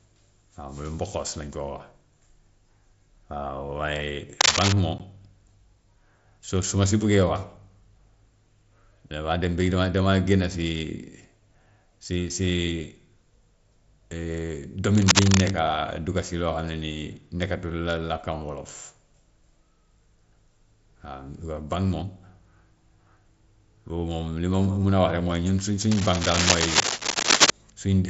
Waaw mu ne mboxoos lañu koo wax, waaw waaye bànk moom so su ma si buggee wax damay dem be damaa damaa génn si si si domaine bi ñu nekka dugga si lo xam ne nii nekkatul la-làkkam wolof. Waaw yoo bank moom boobu moom li ma mun a wax rek mooy ñun suñ suñ bànk daal mooy suñ